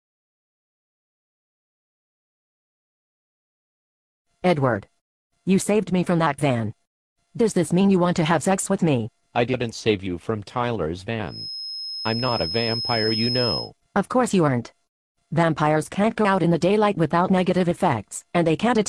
Edward. You saved me from that van. Does this mean you want to have sex with me? I didn't save you from Tyler's van. I'm not a vampire you know. Of course you aren't. Vampires can't go out in the daylight without negative effects, and they can't